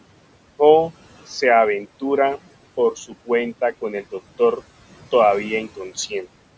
Jo se aventura por su cuenta con el Doctor todavía inconsciente.